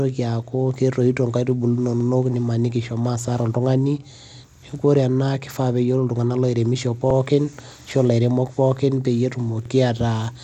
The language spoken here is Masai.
aaku ketoito inkaitubulu inonok nimaniki ishomo asara oltungani. neeku ore ena kifaa neyiolou oltungani oiremisho pookin, ashu aa ilairemok pookin peyie tumoki ataa